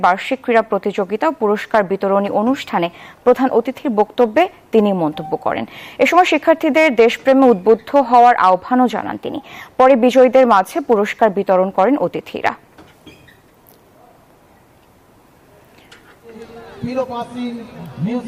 বার্ষিক ক্রীড়া প্রতিযোগিতা পুরস্কার বিতরণী অনুষ্ঠানে প্রধান অতিথির বক্তব্যে তিনি মন্তব্য করেন এ সময় শিক্ষার্থীদের দেশপ্রেমে উদ্বুদ্ধ হওয়ার আহ্বানও জানান তিনি পরে বিজয়ীদের মাঝে পুরস্কার বিতরণ করেন অতিথিরা Piro Passing Musical